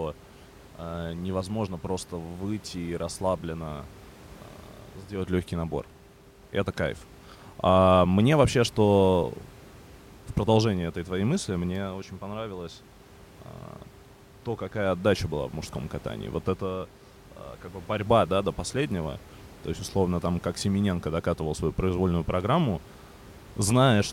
э, невозможно просто выйти и расслабленно э, сделать легкий набор. Это кайф. А мне вообще, что в продолжение этой твоей мысли, мне очень понравилось э, то, какая отдача была в мужском катании. Вот это э, как бы борьба, да, до последнего. То есть, условно, там, как Семененко докатывал свою произвольную программу, зная,